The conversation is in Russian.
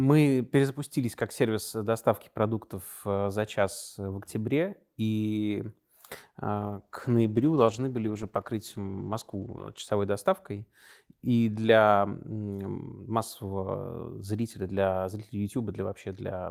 Мы перезапустились как сервис доставки продуктов э, за час э, в октябре, и а, к ноябрю должны были уже покрыть Москву часовой доставкой. И для массового зрителя, для зрителей YouTube, для вообще для